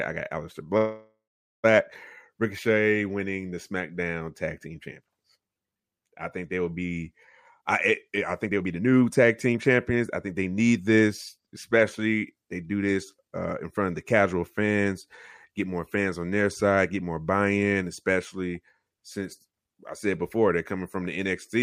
I got Aleister Black. Ricochet winning the SmackDown Tag Team Champions. I think they will be. I it, it, I think they will be the new tag team champions. I think they need this, especially they do this uh, in front of the casual fans, get more fans on their side, get more buy-in, especially since I said before they're coming from the NXT